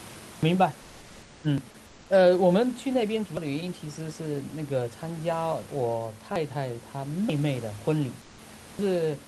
我明白。嗯，呃，我们去那边主的原因其实是那个参加我太太她妹妹的婚礼，就是